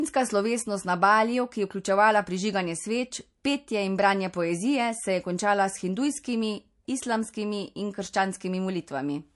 slovesnost na Baliju, ki je vključevala prižiganje sveč, petje in branje poezije, se je končala s hindujskimi, islamskimi in krčanskimi molitvami.